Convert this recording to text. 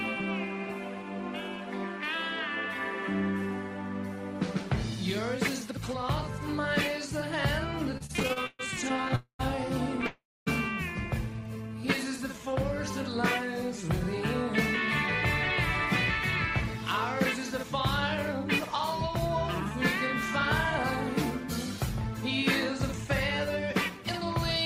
clock.